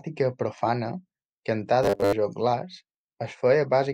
profana, cantada per joglars, es feia